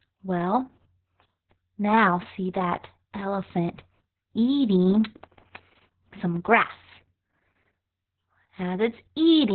Well, now see that elephant eating some grass. As it's eating,